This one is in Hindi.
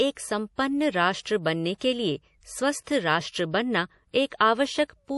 एक संपन्न राष्ट्र बनने के लिए स्वस्थ राष्ट्र बनना एक आवश्यक